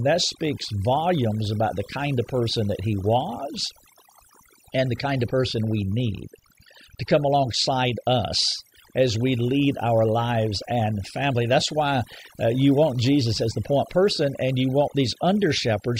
that speaks volumes about the kind of person that he was and the kind of person we need to come alongside us as we lead our lives and family. That's why uh, you want Jesus as the point person, and you want these under shepherds